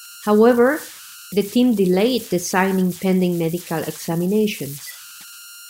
However, the team delayed the signing pending medical examinations.